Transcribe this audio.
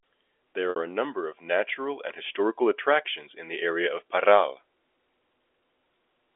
There are a number of natural and historical attractions in the area of Parral.